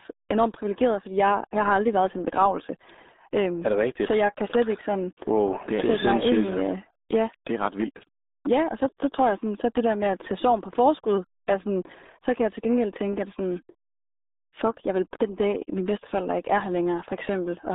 også enormt privilegeret, fordi jeg, jeg har aldrig været til en begravelse. Øhm, er det rigtigt? Så jeg kan slet ikke sådan... Wow, det er, det er sindssygt. Ind i, øh, ja. Det er ret vildt. Ja, og så, så tror jeg sådan, så det der med at tage sorgen på forskud, er sådan, så kan jeg til gengæld tænke, at sådan, fuck, jeg vil den dag, min bedsteforældre ikke er her længere, for eksempel, og